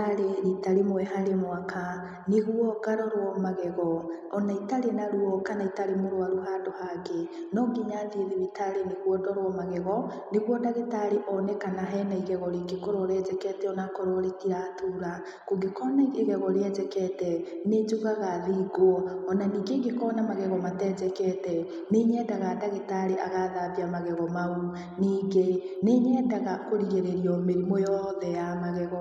riita rĩmwe harĩ mwaka, nĩguo ngarorũo magego,o na itarĩ na ruo kana itarĩ mũrwaru handũ hangĩ. No nginya thiĩ thibitarĩ nĩguo ndorũo magego, nĩguo one kana he na igego rĩngĩkorũo rĩenjekete o na akorũo ritiratuura. Kũngĩkorũo na igego rĩenjekete, nĩ njugaga thingwo,o na ningĩ ingĩkorũo na magego mateenjekete, nĩ nyendaga ndagĩtarĩ agaathambia magego mau. Ningĩ, nĩ nyendaga kũrigĩrĩria o mĩrimũ yothe ya magego.